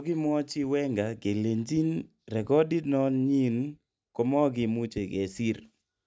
tokimwochi Wenger kelenchi rekodit non nyin komokimuche kesir.